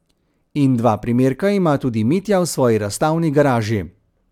In dva primerka ima tudi Mitja v svoji razstavni garaži.